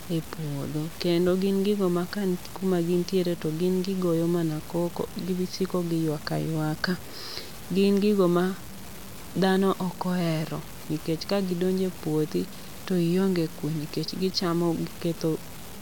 e puodho. Kendo gin gigo ma ka ni kuma gintiere to gin gigoyo mana koko, gibisiko ka giywak aywaka. Gin gigo ma dhano okoero, nikech ka gidonje puothi to ionge kwe. Nikech gichamo giketho